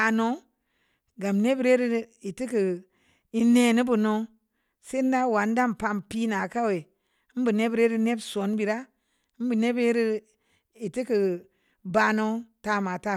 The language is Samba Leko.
bano'o’ gam ne’ bure’ reu et tuku'a nneŋ na bunu se'nda wadan pam puna kawai mbune’ bure reu ne'p son bira mbime’ ye'be’ ye’ reu e’ tuku banu tama ta